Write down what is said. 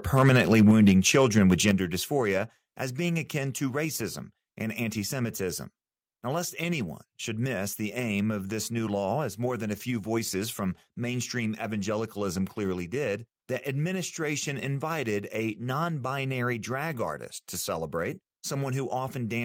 permanently wounding children with gender dysphoria as being akin to racism and anti Semitism. Unless anyone should miss the aim of this new law, as more than a few voices from mainstream evangelicalism clearly did, the administration invited a non binary drag artist to celebrate, someone who often